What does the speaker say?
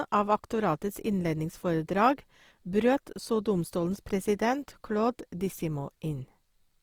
av aktoratets innledningsforedrag brøt så domstolens president Claude Disimo inn.